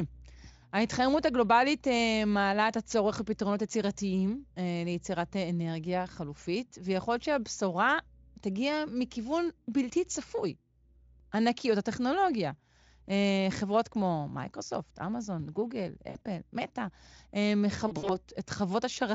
ההתחממות הגלובלית אה, מעלה את הצורך בפתרונות יצירתיים אה, ליצירת אה, אנרגיה חלופית, ויכול להיות שהבשורה תגיע מכיוון בלתי צפוי. ענקיות הטכנולוגיה. אה, חברות כמו מייקרוסופט, אמזון, גוגל, אפל, מטא, אה, מחברות את חוות